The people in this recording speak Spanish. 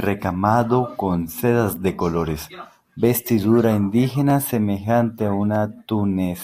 recamado con sedas de colores, vestidura indígena semejante a una tunicela